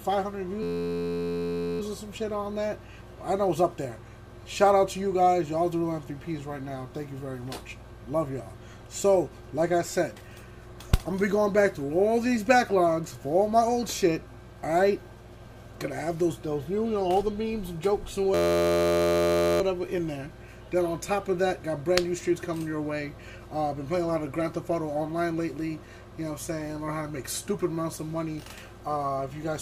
500 views or some shit on that. I know it's up there. Shout out to you guys. Y'all do MVPs right now. Thank you very much. Love y'all. So, like I said, I'm gonna be going back through all these backlogs for all my old shit. All right, gonna have those those you know all the memes and jokes and whatever in there. Then on top of that, got brand new streets coming your way. i Uh, been playing a lot of Grand Theft Auto online lately. You know what I'm saying? Learn how to make stupid amounts of money. Uh, if you guys